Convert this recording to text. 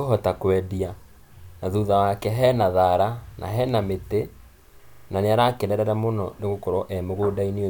nĩekũhota kũendia. Na thutha wake hena thara, na hena mĩtĩ, na nĩarakenerera mũno nĩ gũkorũo e mũgũnda-inĩ